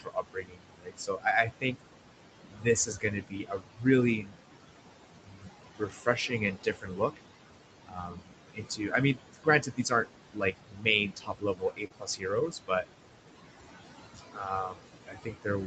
upbringing, right? So I, I think this is going to be a really refreshing and different look um, into. I mean, granted, these aren't like main top level A plus heroes, but um, I think they're